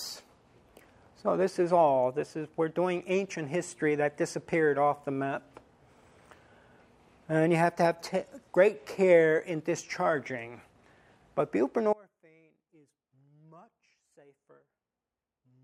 So this is all. This is, we're doing ancient history that disappeared off the map. And you have to have great care in discharging. But buprenorphine